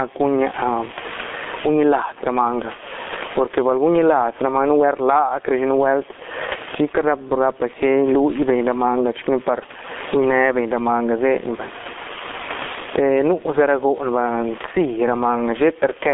nac guñ guñ ñilas ra manga porque bal guñ ñilas ra manga nubuelt rlac rashi nubuelt chic gal rap beñ por gap beñ pasiens iliu beñ ra manga chic ne par guñ ne beñ ra manga seiñ vay pe nu sa ra goon bal nsi ra manga sheta rque